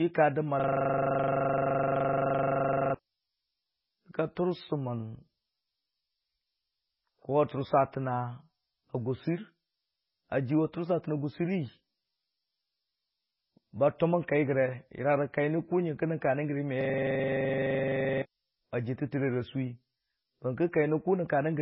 ka dəb ka ka tursamən ko tursa tən nə gusir, a jiwə tursatən nə gusir rə bə tumən kai gəre yərə kai nə ku nən ka nən gəri me a jitə ti rerə suwi.